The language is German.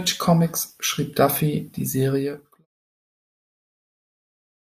Comics schrieb Duffy die Serie "Glory".